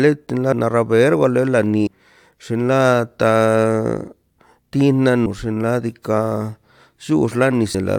kara ber wa la leini xin lata tina xinladika llurxla nis